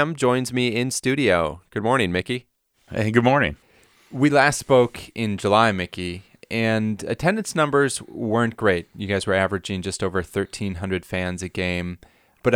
joins me in studio. Good morning, Mickey. Hey, good morning. We last spoke in July, Mickey, and attendance numbers weren't great. You guys were averaging just over 1,300 fans a game. But